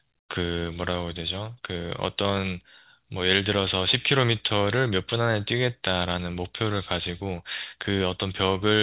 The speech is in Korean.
그, 뭐라고 해야 되죠? 그, 어떤, 뭐, 예를 들어서 10km를 몇 분 안에 뛰겠다라는 목표를 가지고, 그 어떤 벽을,